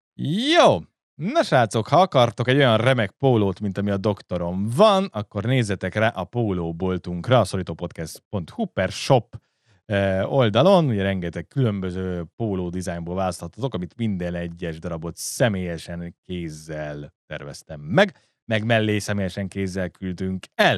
Jó, Na srácok, ha akartok egy olyan remek pólót, mint ami a doktorom van, akkor nézzetek rá a pólóboltunkra, a szorítópodcast.hu per shop eh, oldalon, ugye rengeteg különböző póló dizájnból választhatatok, amit minden egyes darabot személyesen kézzel terveztem meg, meg mellé személyesen kézzel küldünk el.